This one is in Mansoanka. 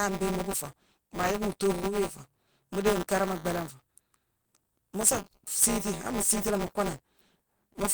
saame mbéé mu bhuu foo. Maa yick mu thookuma, mu wii foo, mu déye nkéérama bhéélangh foo. Mu sa siiti, han mu siiti léé, mu kooname mu